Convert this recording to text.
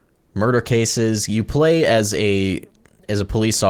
murder cases. You play as a as a police